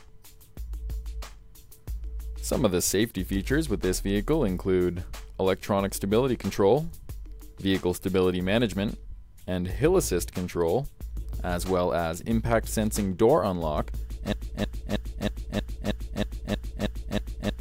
Some of the safety features with this vehicle include electronic stability control, vehicle stability management, and hill assist control, as well as impact sensing door unlock and